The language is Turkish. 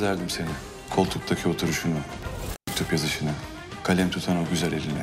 izlerdim seni. Koltuktaki oturuşunu, mektup yazışını, kalem tutan o güzel elini,